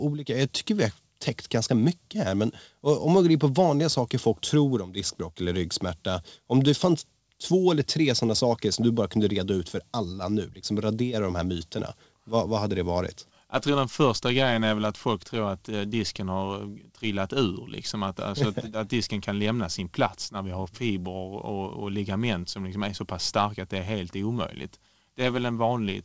olika, jag tycker vi har täckt ganska mycket här. Men om man går in på vanliga saker folk tror om diskbråck eller ryggsmärta. Om du fanns två eller tre sådana saker som du bara kunde reda ut för alla nu? Liksom radera de här myterna. Vad, vad hade det varit? Jag tror den första grejen är väl att folk tror att eh, disken har trillat ur. Liksom. Att, alltså att, att disken kan lämna sin plats när vi har fibrer och, och, ligament som liksom är så pass starka att det är helt omöjligt. Det är väl en vanlig